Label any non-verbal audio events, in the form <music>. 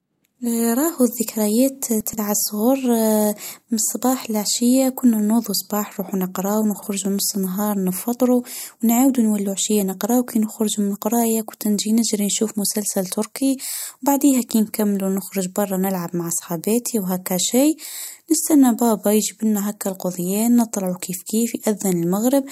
راهو <hesitation> الذكريات بتع لصغر. من لصباح لعشيه كنا نظو صباح روحو نقرأوا ونخرجوا نص نهار نفطرو ونعودو نولع شي نقراؤ كن بنخرج من القراءه ، كنا نشوف مسلسل تركي وبعديها كي نكملو نخرج برا نلعب مع صحباتي وهكا شاي نستني بابا يجبلنا هكا الكوذيان نطلعو كيف كيف يأذن المغرب